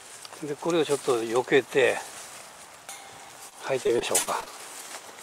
でこれをちょっと避けて履いてみましょう